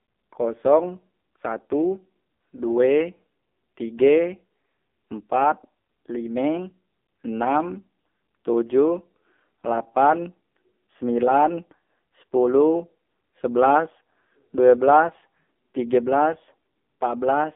Kosong, satu, due, tige, empat, lime, enam, tojoh, lapan, sembilan, sepoloh, sebelas, due belas, tige belas, empat belas,